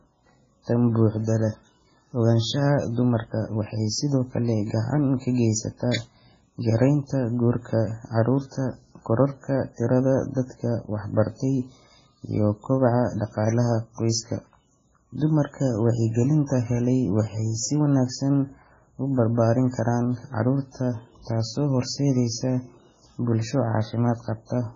tan bulshada. Ogaanshaha dumarka waxay sidoo kale gacan ka geysataa yareynta guurka caruurta, kororka tirada dadka waxbartay iyo koboca dhaqaalaha qoyska. Dumarka wacyigelinta helay waxay si wanaagsan u barbaarin karaan carruurta, taasoo horseedaysa bulsho caafimaad qabta